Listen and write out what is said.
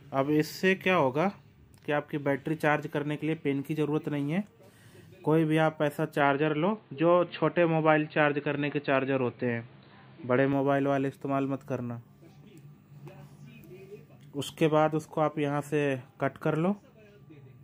अब इससे क्या होगा कि आपकी बैटरी चार्ज करने के लिए पेन की ज़रूरत नहीं है कोई भी आप ऐसा चार्जर लो जो छोटे मोबाइल चार्ज करने के चार्जर होते हैं बड़े मोबाइल वाले इस्तेमाल मत करना उसके बाद उसको आप यहाँ से कट कर लो